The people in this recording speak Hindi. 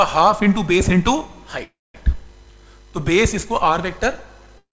half into base into height तो बेस इसको आर वेक्टर